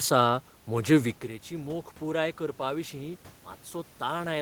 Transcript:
वर्सा म्हजे विक्रेची मोख पुराय करपाविशीं मातसो ताण आयला